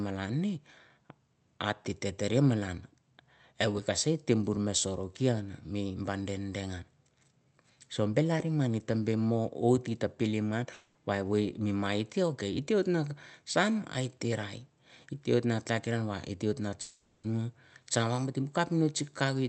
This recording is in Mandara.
ma malaneh. hateh yeh yerreh malan, wahai che sha teh borr mah sorkkeh han, mi bah dang, dang han sot beh larim gan, hite beh moh wath hatah pilim han wai weh mai teh waiht mah sahn oh bah eapnist coh coh coh. atehwhah